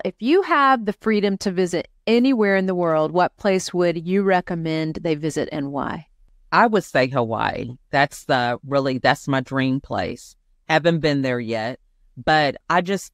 if you have the freedom to visit anywhere in the world, what place would you recommend they visit and why? I would say Hawaii. That's the really that's my dream place. Haven't been there yet, but I just